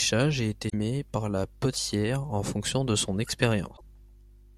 séchage est estimé par la potière en fonction de son expérience.